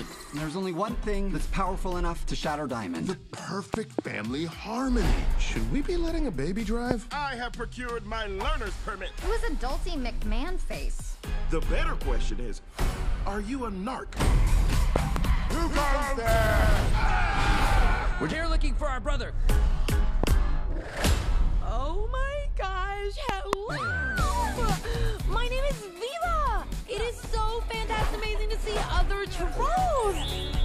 And there's only one thing that's powerful enough to shatter diamond. The perfect family harmony. Should we be letting a baby drive? I have procured my learner's permit. Who is a Dulcie McMahon face. The better question is, are you a narc? Who comes there? Ah! We're here looking for our brother. Oh my gosh, hello! gross!